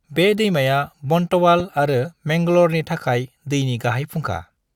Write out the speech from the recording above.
बे दैमाया बन्तवाल आरो मैंगल'रनि थाखाय दैनि गाहाय फुंखा।